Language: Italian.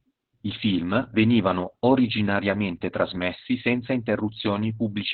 I film venivano originariamente trasmessi senza interruzioni